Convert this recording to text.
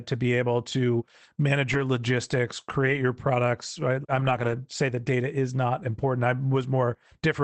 to be able to manage your logistics, create your products. Right? I'm not going to say that data is not important. I was more